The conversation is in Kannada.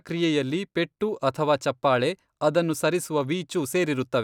ಕ್ರಿಯೆಯಲ್ಲಿ ಪೆಟ್ಟು ಅಥವಾ ಚಪ್ಪಾಳೆ, ಅದನ್ನುಸರಿಸುವ ವೀಚು ಸೇರಿರುತ್ತವೆ.